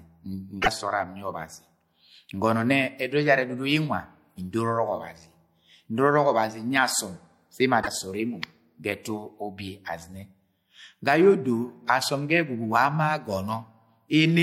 Nda soo dam nyi Obazi. Ngọnọ nnẹ edudu ejara edudu ye nam nwa mi ndoro ọrọk Ọbazi. Ndoro ọrọk Ọbazi nyi asọm sẹ emo sọọd emo ga etu ubi azine. Ga yẹ odo asọm ga ama agọnọ ẹna